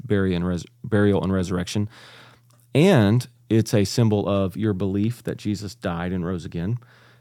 burial, and, res- burial, and resurrection. And it's a symbol of your belief that Jesus died and rose again.